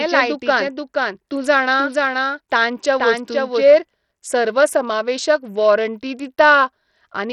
लायटीचें दुकान, तूं जाणा, तांच्या वस्तूंचेर सर्वसमावेशक वॉरंटी दिता, आनी